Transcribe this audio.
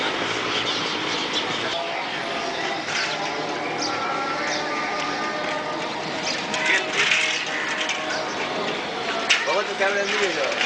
चाचा